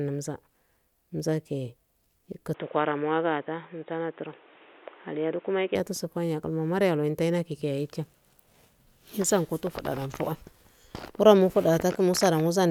humza munzakehe kutukwara magata nsanaturum haliyadakuma yiiya tusum furo mufudao musanne